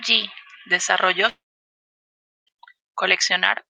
Allí desarrolló coleccionar